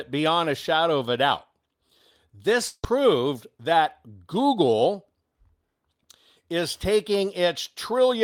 it beyond a shadow of a doubt. This proved that Google is taking its trillion